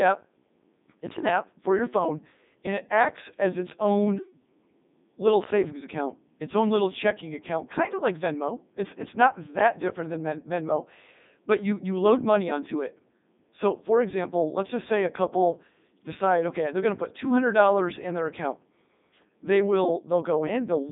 App, it's an app for your phone, and it acts as its own little savings account, its own little checking account, kind of like Venmo. It's, it's not that different than Venmo, but you, you load money onto it so, for example, let's just say a couple decide, okay, they're going to put $200 in their account. They will they'll go in, they'll